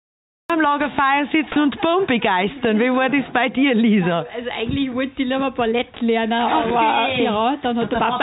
am Lagerfeuer sitzen und Baum begeistern? Wie war das bei dir, Lisa? Also eigentlich wollte ich lieber Ballett lernen, aber okay. ja, dann hat der, der Papa hat